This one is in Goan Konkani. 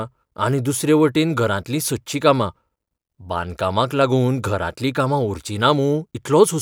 आनी दुसरे वटेन घरांतलीं सदचीं कामां. बांदकामाक लागून घरांतलीं कामां उरचिना मूं इतलोच